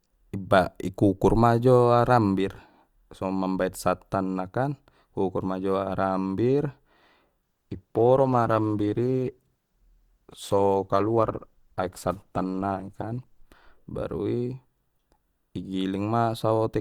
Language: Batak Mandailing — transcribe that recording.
i kukur ma jo arambir so mambaen sattan na kan i kukur ma jo arambir i poru ma arambir i so kaluar aek sattan nai kan baru i igiling ma saotik